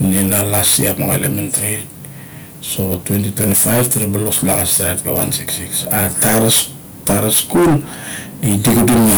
ine a na las yia moxa elementri. So tu tausen en twenti faiv di raba los laxa stret ka wan hanret en siksti siks. A tara skul idi xudun